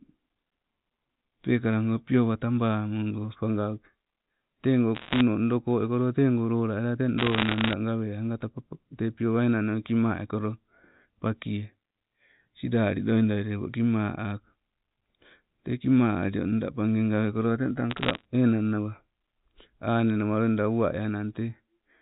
pekalago piowa tabamogo pagauke. Tego kuno ndo ko ekolo tego lola ela teng lowena nda gaweai te piowa enang nauke kima ekolo, pakie siali loida lepo kima ako. Te kima alio nda page gawe kolo teng tang, enang nawa ana na wa uwa enangg tei